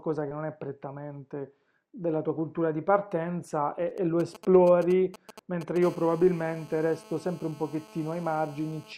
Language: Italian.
qualcosa che non è prettamente della tua cultura di partenza e, e lo esplori, mentre io probabilmente resto sempre un pochettino ai margini, ci